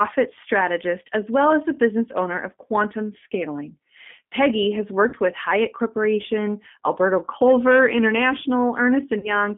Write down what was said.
profit strategist as well as the business owner of Quantum Scaling. Peggy has worked with Hyatt Corporation, Alberto Culver International, Ernst & Young,